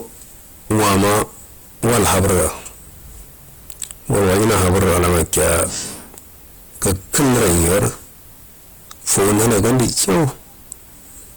wama wal habrga wau wajina habnə ga adama kia gakənurai yorə fou nanagandu jau